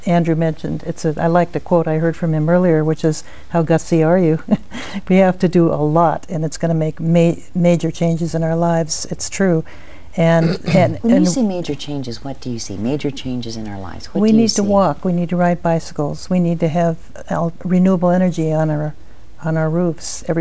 Andrew mentioned, it's a, I like the quote I heard from him earlier, which is, how gutsy are you? we have to do a lot, and it's going to make ma major changes in our lives. It's true. And, and when and you see major changes, what do you see? Major changes in our lives. What we need see? to walk. We need to ride bicycles. We need to have renewable energy on our on our roofs. Every